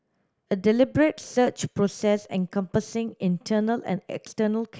a deliberate search process encompassing internal and external